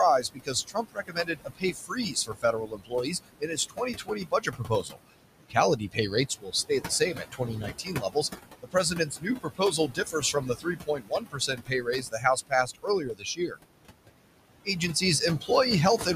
surprise because Trump recommended a pay freeze for federal employees in his 2020 budget proposal. Locality pay rates will stay the same at 2019 levels. The president's new proposal differs from the 3.1% pay raise the House passed earlier this year. Agencies' employee health and